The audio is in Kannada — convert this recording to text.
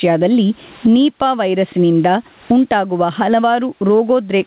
ಏಷ್ಯಾದಲ್ಲಿ ನೀಪಾ ವೈರಸ್ಸಿನಿಂದ ಉಂಟಾಗುವ ಹಲವಾರು ರೋಗೋದ್ರೇಕಗಳು